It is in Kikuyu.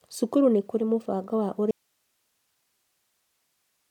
Cukuru nĩkũrĩ mũbango wa ũrĩa